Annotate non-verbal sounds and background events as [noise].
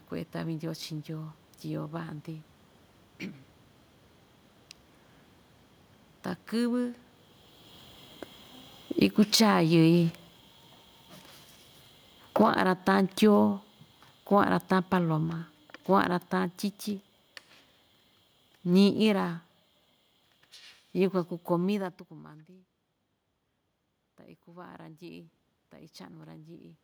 nakuꞌve taꞌvi ndyoo chii ndyoo tyi iyo vaꞌa‑ndi [noise] ta kɨvɨ iku‑chaa yɨi kuaꞌa‑ra taan tyoo kuaꞌa‑ra taan paloma, kuaꞌa‑ra taan tyityi ñiꞌi‑ra yukuan kuu comida tuku maa‑ndi ta ikuu‑vaꞌa randyiꞌi ta ichaꞌa‑nu randyiꞌi,